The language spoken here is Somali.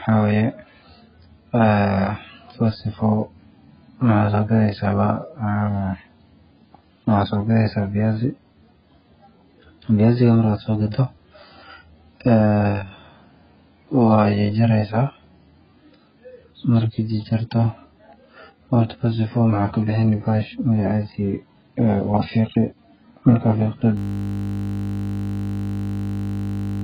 maxaway wa sifa maxa soqatheysah viazi , vizaika marka sogadoh ee wajajareysah marki jarjartoh horta sigi waxakabixini magacestha wafiqii, marka fiqdoh kadib